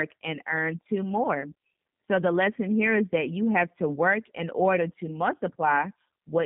and earned two more. So the lesson here is that you have to work in order to multiply what